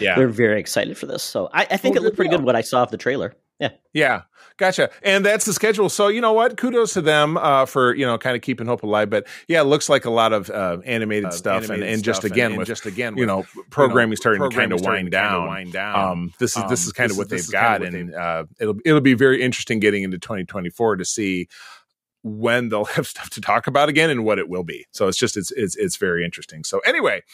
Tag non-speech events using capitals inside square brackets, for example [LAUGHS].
Yeah. they're very excited for this. So I, I think it looked pretty good what I saw of the trailer. Yeah. Yeah. Gotcha. And that's the schedule. So you know what? Kudos to them uh, for you know kind of keeping hope alive. But yeah, it looks like a lot of uh, animated stuff, and and just again with you know programming starting to kind of wind down. Um, this is this is kind of what they've got, and uh, it'll it'll be very interesting getting into 2024 to see when they'll [LAUGHS] have stuff to talk about again and what it will be. So it's just it's it's it's very interesting. So anyway,